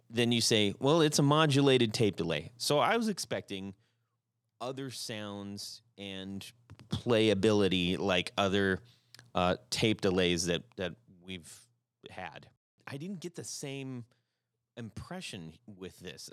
then you say, well, it's a modulated tape delay. So I was expecting other sounds and playability like other uh, tape delays that that we've had. I didn't get the same impression with this.